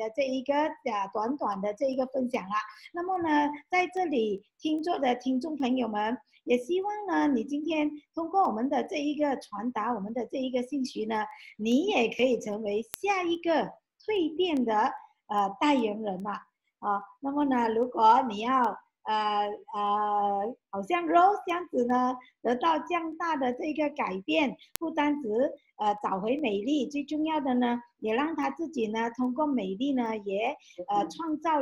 这一个啊短短的这一个分享啊。那么呢，在这里，听座的听众朋友们，也希望呢，你今天通过我们的这一个传达，我们的这一个信息呢，你也可以成为下一个蜕变的呃代言人嘛。啊，那么呢，如果你要呃呃，好像 Rose 这样子呢，得到这样大的这个改变，不单只呃找回美丽，最重要的呢，也让她自己呢，通过美丽呢，也呃创造